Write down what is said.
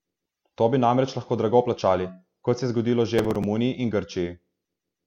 To bi namreč lahko drago plačali, kot se je zgodilo že v Romuniji in Grčiji.